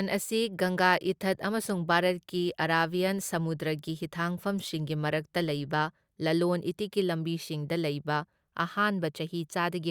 ꯑꯁꯤ ꯒꯪꯒꯥ ꯏꯊꯠ ꯑꯃꯁꯨꯡ ꯚꯥꯔꯠꯀꯤ ꯑꯔꯥꯕꯤꯌꯟ ꯁꯃꯨꯗ꯭ꯔꯒꯤ ꯍꯤꯊꯥꯡꯐꯝꯁꯤꯡꯒꯤ ꯃꯔꯛꯇ ꯂꯩꯕ ꯂꯂꯣꯟ ꯏꯇꯤꯛꯀꯤ ꯂꯝꯕꯤꯁꯤꯡꯗ ꯂꯩꯕ ꯑꯍꯥꯟꯕ ꯆꯍꯤꯆꯥꯗꯒꯤ